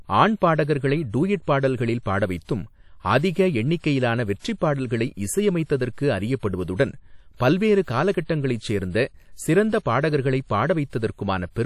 ஆண் பாடகர்களை டூயட் பாடல்களில் பாடவைத்தும் அதிக எண்ணிக்கையிலான வெற்றிப் பாடல்களை இசையமைத்ததற்கு அறியப்படுவதுடன் பல்வேறு காலகட்டங்களைச் சேர்ந்த சிறந்த பாடகர்களைப் பாடவைத்ததற்குமான